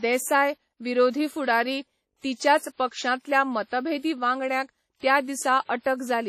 देसाय, विरोधी फुडारी, तिच्याच पक्षांतल्या मतभेदी वांगड्यांक त्या दिसा अटक जाली.